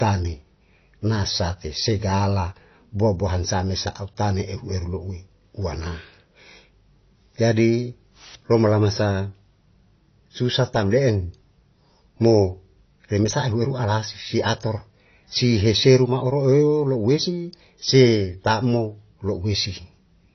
tane na sa te segala bua buahan sa me sa'a u tane ehu eru lo'ue uana jadi loma lama sa susah tam le'en mo remesa ai hu eru alae si ator si heseru ma oro e o lo'ue si tam mo lo'ue si.